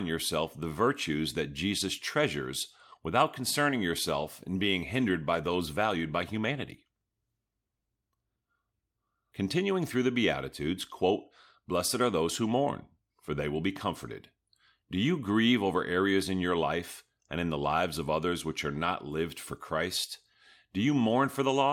yourself the virtues that Jesus treasures without concerning yourself and being hindered by those valued by humanity. Continuing through the Beatitudes, quote, Blessed are those who mourn, for they will be comforted. Do you grieve over areas in your life and in the lives of others which are not lived for Christ? Do you mourn for the